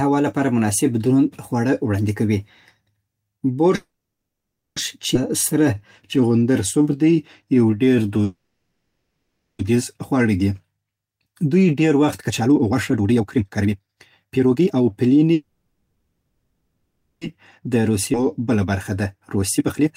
هوا لپاره مناسب دروند خواړه وړاندې کوي. بورش، چې سره چغندر سوپ دی، یو ډېر دودیز خواړه دی. دوی ډېری وخت کچالو، غوښه، ډوډۍ او کریم کاروي. پیروګي او بلیني د روسي خوړو بله برخه ده. روسي پخلی